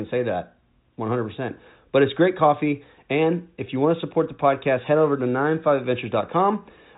say that 100%. But it's great coffee. And if you want to support the podcast, head over to 95adventures.com